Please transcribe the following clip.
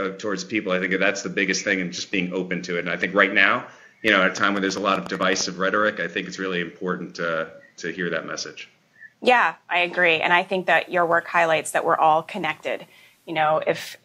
uh, towards people. I think that's the biggest thing, and just being open to it. And I think right now, you know, at a time when there's a lot of divisive rhetoric, I think it's really important to uh, to hear that message. Yeah, I agree, and I think that your work highlights that we're all connected you know if